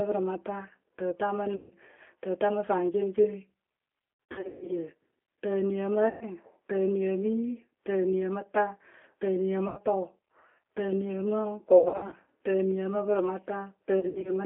pǝrɩmata, tǝta mǝ tǝta mǝ faŋceŋceŋ. tǝniǝ. tǝniǝ mǝ rɛŋ, tǝniǝ mǝ yi, tǝniǝ mǝ ta, tǝniǝ mǝ tʊʊ, tǝniǝ mǝ kʊraŋ, tǝniǝ mǝ pǝrɩmata, tǝniǝ mǝ